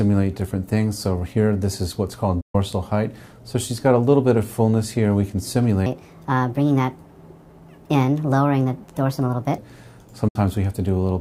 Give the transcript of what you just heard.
simulate different things. So over here, this is what's called dorsal height. So she's got a little bit of fullness here. We can simulate uh, bringing that in, lowering the dorsum a little bit. Sometimes we have to do a little